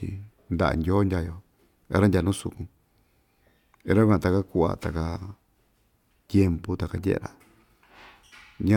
tyi ndaꞌa ndyoo ndyaa‑yo ra‑ndya nuu sukun ra yukuan taka kuaꞌa taka tyempu taka ndyeꞌe‑ra